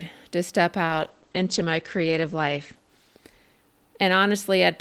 to step out into my creative life. And honestly, I'd